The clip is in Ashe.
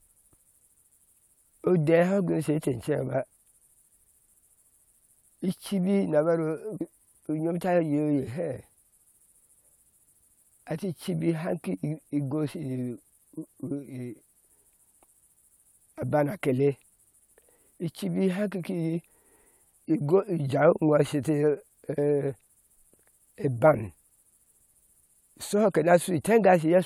odɛ guna shɔte cheŋ ba ichibi nabare yom ta yɛ hɛ ɛti chibi haki goshi ebua kele chibi hakikgo jau iŋo asheti ɛ aban sɔhɔ kena shu tengashe